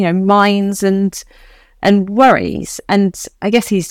know minds and and worries. And I guess he's